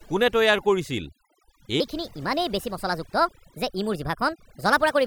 কোনে তৈয়াৰ কৰিছিল? এইখিনি ইমানেই বেছি মচলাযুক্ত যে ই মোৰ জিভাখন জ্বলা-পোৰা কৰিব।